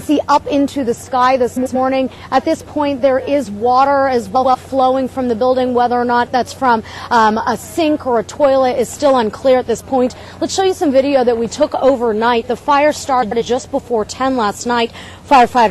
see up into the sky this morning. At this point, there is water as well flowing from the building. Whether or not that's from um, a sink or a toilet is still unclear at this point. Let's show you some video that we took overnight. The fire started just before 10 last night. Firefighters